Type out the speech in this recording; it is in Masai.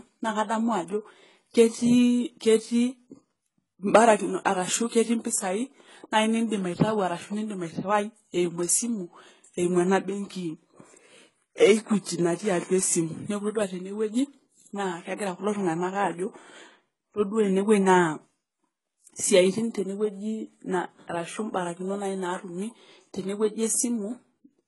naakadamu ajo ketii ketii imbarakino arashu ketii mpisai nai nindim aitau arashu nindim airriwai eimu esimu eimu ena benki e equity natii atua esimu. Neaku itoduaa tenewueji naa kegira kulo tung'anak aajo toduaa enewueji naa siatin tenewueji na arashu imbarakinot nai naatumi tenewueji esimu